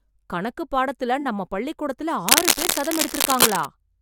கணக்கு பாடத்துல நம்ம பள்ளிக் கூடத்தில ஆறு பேர் சதம் எடுத்துருக்காங்களா?